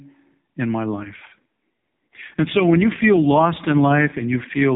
in my life. And so when you feel lost in life and you feel